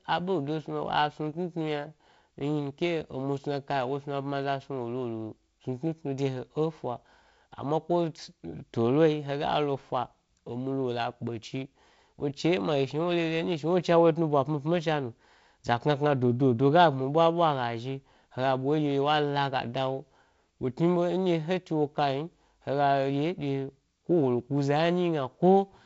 aɓe do snu a snu tnu tnu yna, yin, ke emu snu a kai wo snu a bma za snu wo lo wolo snu tnu tnu de he ẻ fa amma ko tsu, to loyi, hega lo efa emu lowola kpechi, wo chi ɗye ma eyi shna wo re’re nyi shna wo cha woyi tnu ɓwa pmi pmi cha no. Zakna kna do do ga gbmi ɓwa ɓwa ga zhi, hega ɓwa yeɗye ɗye wa laga da wo, wo chniɓe nɗye he tiwo ka yim, hega ɗye ɗye, ko wole ku za hna nyigna ko